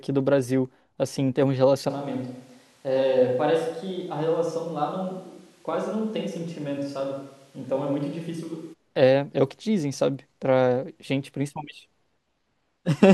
aqui do Brasil, assim, em termos de relacionamento. É, parece que a relação lá não, quase não tem sentimento, sabe? Então é muito difícil, é, é o que dizem, sabe? Pra gente, principalmente.